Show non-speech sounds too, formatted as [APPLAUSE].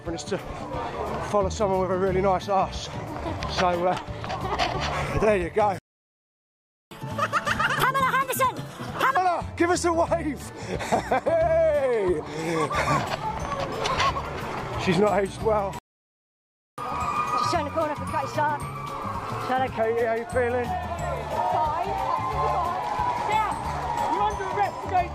is to follow someone with a really nice ass. So uh, [LAUGHS] there you go. Pamela Henderson! Pamela, give us a wave. hey. She's not aged well. She's turned the corner for Cutty Sark. Hello Katie, how you feeling? Fine, Now, you're under arrest for going